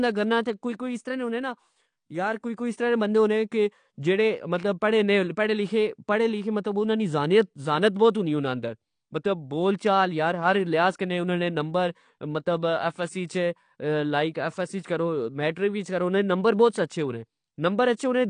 گنا تہ کوئی کوئی اس طرع نے ہونے نا یار کوئی کوئی اس طرع نے بندے ہونے کہ جیڑے پڑے لخے مطلب انا نی ذہانت ذہانت بؤ ہونی .انا اندر مطلب بول چال یا ہر لہٰذ کنہ انا نے نمبرایف ایس سی اچ لائک ایف ایس سی کرو میٹرک وچ کرو نا نمبر بوت اچھے ہونے نمبر اچھے ہونے